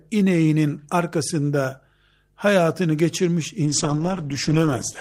ineğinin arkasında hayatını geçirmiş insanlar düşünemezler.